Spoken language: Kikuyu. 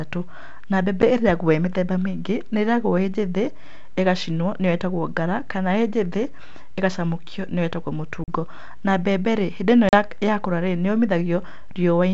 Na mbembe ĩrĩagwo ĩ mĩthemba mĩingĩ, nĩ ĩrĩagwo ĩ njĩthi, ĩgacinwo, nĩyo ĩtagwo ngara, kana ĩ njĩthĩ ĩgacamũkio nĩyo ĩtagwo mũtungo. Na mbembe rĩ hindĩ ĩno ya yakũra rĩ, nĩyũmithagio riuainĩ,